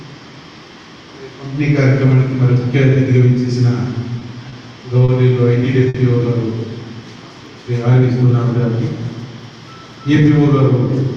పంపిణీ కార్యక్రమానికి మరి ముఖ్య అతిథిగా విచ్చేసిన గవర్నీలో ఐటీడీపీ గారు శ్రీ ఆర్వి సూర్యనారాయణ గారికి ఏపీఓ గారు